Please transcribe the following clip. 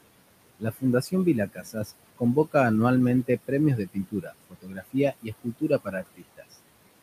La Fundación Vila Casas convoca anualmente premios de pintura, fotografía y escultura para artistas.